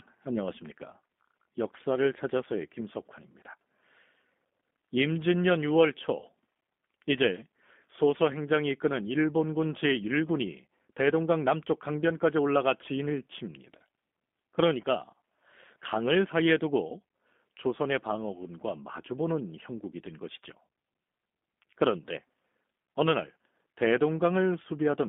안녕하십니까? 역사를 찾아서의 김석환입니다. 임진년 6월 초 이제 소서 행장이 이끄는 일본군 제1군이 대동강 남쪽 강변까지 올라가 진을 칩니다. 그러니까 강을 사이에 두고 조선의 방어군과 마주보는 형국이 된 것이죠. 그런데 어느 날 대동강을 수비하던